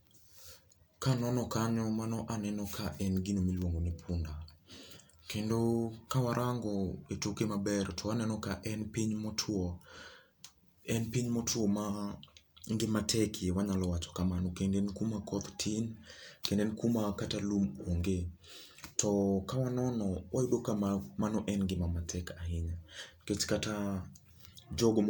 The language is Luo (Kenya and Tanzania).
Kanono kanyo mano aneno ka en gino miluongo ni punda. Kendo, kawarango e toke maber to waneno ka en piny motwo, en piny motwo ma, ngima tekie wanyalo wacho kamano kendo en kuma koth tin, kendo en kuma kata lum onge. To, kawanono wayudo ka ma mano en ngima matek ahinya. Nikech kata, jogo